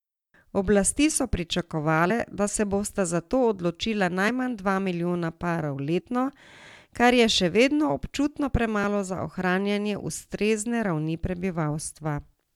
Oblasti so pričakovale, da se bosta za to odločila najmanj dva milijona parov letno, kar je še vedno občutno premalo za ohranjanje ustrezne ravni prebivalstva.